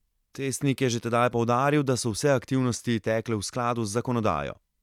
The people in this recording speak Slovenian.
Cestnik je že tedaj poudaril, da so vse aktivnosti tekle v skladu z zakonodajo.